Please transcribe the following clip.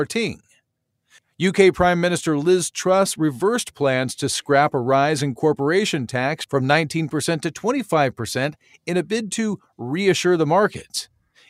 Kwarteng. UK Prime Minister Liz Truss reversed plans to scrap a rise in corporation tax from 19% to 25% in a bid to reassure the markets.